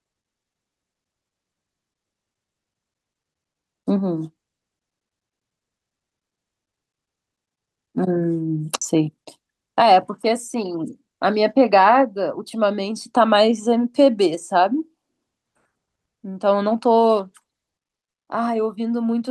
uhum. Hum, sei. Ah, É, porque assim, a minha pegada ultimamente tá mais MPB, sabe? Então eu não tô, ai, ouvindo muitos